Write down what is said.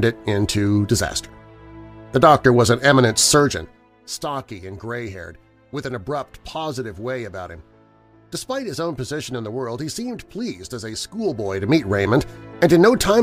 it into disaster. The doctor was an eminent surgeon, stocky and gray-haired, with an abrupt, positive way about him. Despite his own position in the world, he seemed pleased as a schoolboy to meet Raymond, and in no time